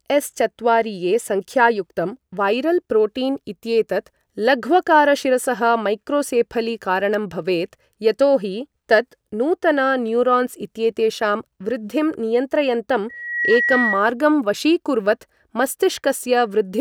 एन्.एस्.चत्वारिए. सङ्ख्यायुक्तं viral protein इत्येतत् लघ्वकार शिरसः मैक्रोसेफली कारणं भवेत् यतोहि तत् नूतन न्यूरान्स् इत्येतेषां वृद्धिं नियन्त्रयन्तम् एकं मार्गं वशीकुर्वत् मस्तिष्कस्य वृद्धिं